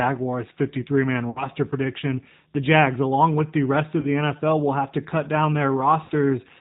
Jaguars 53 man roster prediction. The Jags, along with the rest of the NFL, will have to cut down their rosters